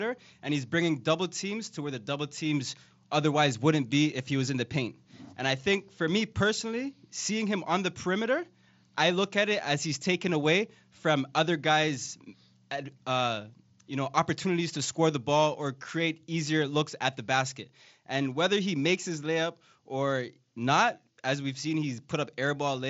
and he's bringing double teams to where the double teams otherwise wouldn't be if he was in the paint. And I think for me personally, seeing him on the perimeter, I look at it as he's taken away from other guys' uh, you know opportunities to score the ball or create easier looks at the basket. And whether he makes his layup or not, as we've seen, he's put up airball